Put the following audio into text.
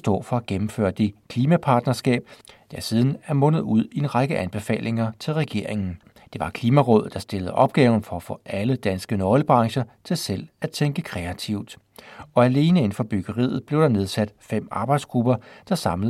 stå for at gennemføre det klimapartnerskab, der siden er mundet ud i en række anbefalinger til regeringen. Det var Klimarådet, der stillede opgaven for at få alle danske nøglebrancher til selv at tænke kreativt. Og alene inden for byggeriet blev der nedsat fem arbejdsgrupper, der samlede